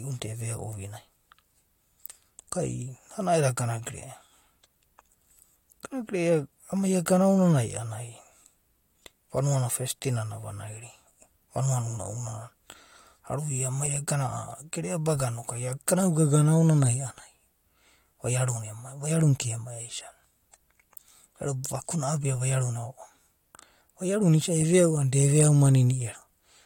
da eceau ovinai. noku ai ana edo agana gori. Agana gerea amai gana a’anana vauana festinana ai avanaina, vanua na unauna nana aruie amai agana gerea baga noku ai gana uga agana aonanai a’ananai vaiaruna emai, vaiaru naka emai aisania, arab’y vakuna abia vaianuna ao’onia. Vaiaruna ero eveau anana da eveau ananini ero,